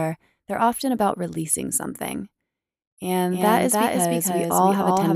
they're often about releasing something. And that is because we all have a